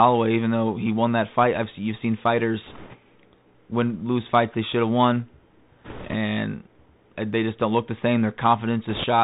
Holloway. Even though he won that fight, I've you've seen fighters win lose fights they should have won, and uh, they just don't look the same. Their confidence is